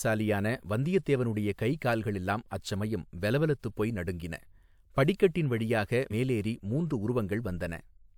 தைரியசாலியான வந்தியத்தேவனுடைய கைகால்கள் எல்லாம் அச்சமயம் வெலவெலத்துப் போய் நடுநடுங்கின படிக்கட்டின் வழியாக மேலேறி மூன்று உருவங்கள் வந்தன.